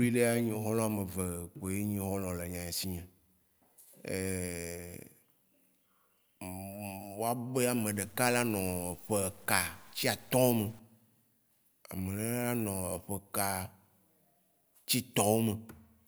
kuɖeɖea nye hɔ̃lɔ̃ a me ve kpoe le ashi nye. Wa gbe ya ame ɖeka la nɔ ƒe ka tsi atɔ̃ wo me, ameɖe la nɔ eƒe ka tsi tɔ wo me.